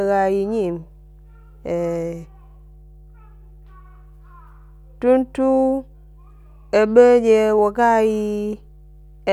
ga yi nyi m, e tun tun ebe dye wo ga yi